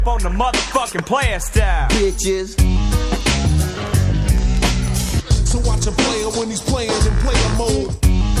on the motherfucking player style. Bitches. So watch a player when he's playing in player mode.